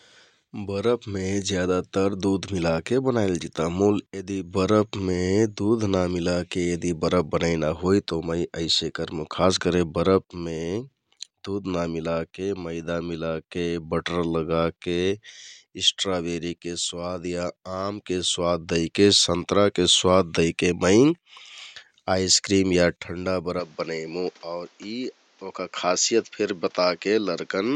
बरफ में ज्यादातर दुध मिलाके बनाइल जीता मुल यदि बरफमे दुध ना मिलाके यदि बरफ बनैना होइ तौ मैं ऐसे करमु, खास करके बरफमे दुध ना मिलाके मैदा मिलाके, वटर लगाके स्ट्राबेरिके स्वाद या आमके स्वाद दैके, सन्तराके स्वाद दैके मैं आइसक्रिम या ठन्डा बरफ बनैमु आउर इ वहका खासियत फेर बताके लरकन